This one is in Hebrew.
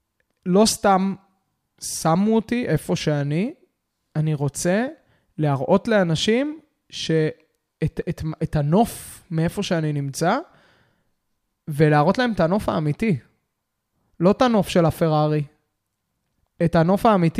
לא סתם שמו אותי איפה שאני, אני רוצה להראות לאנשים שאת, את, את הנוף מאיפה שאני נמצא, ולהראות להם את הנוף האמיתי. לא את הנוף של הפרארי, את הנוף האמיתי